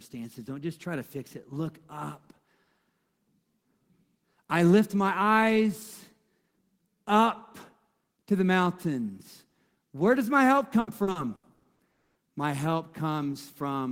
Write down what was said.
circumstances. Don't just try to fix it. Look up. I lift my eyes up to the mountains. Where does my help come from? My help comes from